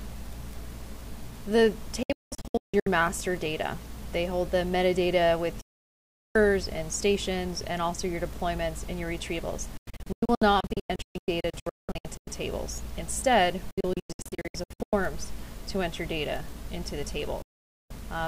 The tables hold your master data. They hold the metadata with receivers and stations and also your deployments and your retrievals. We will not be entering data directly into the tables. Instead, we will use a series of forms to enter data into the tables. Um,